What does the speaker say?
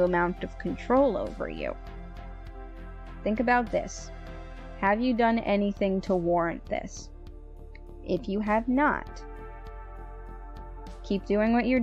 amount of control over you. Think about this. Have you done anything to warrant this? If you have not, keep doing what you're